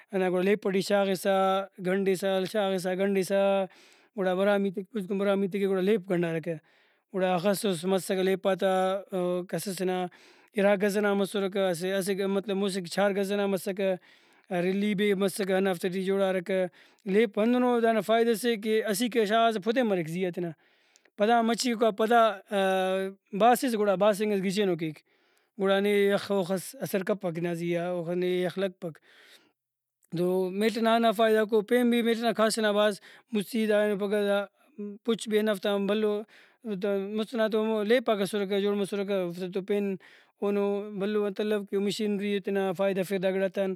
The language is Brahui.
ہندا لیپ ٹی شاغسا گنڈساشاغاگنڈسا گڑا برامی کہ پوسکن برام تیکہ گڑا لیپ گنڈارکہ گڑا ہخسوس مسکہ لیپاتا کسسے نا اِرا گز ئنا مسرکہ اسہ مطلب مُسہ چھار گز ئنا مسکہ رلی بھی مسکہ ہندافتے ٹی جوڑارکہ لیپ ہندنو دانا فائدہ سے کہ اسیکا شاغاس تہ پدین مریک زیہاتینا پدا مچہ اوکا پدا باسس گڑا باسنگ ئس گچینو کیک گڑا نے یخ اوخس اثر کپک نا زیہا اوخہ نے یخ لگپک ۔تو میل ئنا ہندا فائدہ کو پین بھی میل ئنا کھاس ئنا بھاز مُستی دا اینو پھگہ دا پُچ بھی ہندافتان بھلو مُست ئنا تو ہمو لیپاک اسُرکہ جوڑ مسرکہ اوفتا توپین اوہنو بھلو انت الو کہ او مشینری ئے تینا فائدہ ہرفر دا گڑاتان